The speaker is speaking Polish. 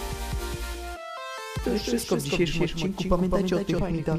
to już wszystko w dzisiejszym odcinku. Pamiętajcie o tych fajnych mitach.